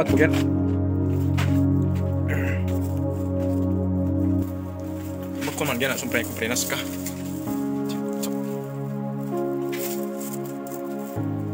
bukan. Bukan mandi anak sumpah yang kuprinas kah?